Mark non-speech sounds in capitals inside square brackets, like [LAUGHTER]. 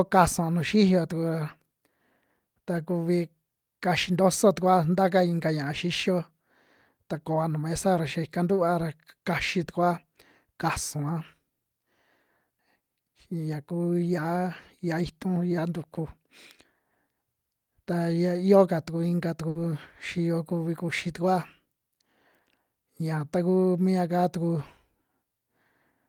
kasua nuju xiyo tuku ra ta kuvi kaxi ntoso tukuoa nta ka inka ña'a xixiyo, ta koa nuu mesao xia ika ntua ra kaxi tukuoa, kasua ya kuu yia'a, yia'a itu yia'a ntuku [NOISE] ta ya yoo ka tuku, inka tuku xiyo kuvi kuxi tukuoa ya ta kuu mia'ka tuku,